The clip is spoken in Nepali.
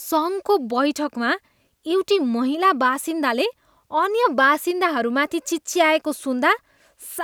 सङ्घको बैठकमा एउटी महिला बासिन्दाले अन्य बासिन्दाहरूमाथि चिच्याएको सुन्दा